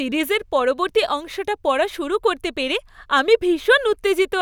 সিরিজের পরবর্তী অংশটা পড়া শুরু করতে পেরে আমি ভীষণ উত্তেজিত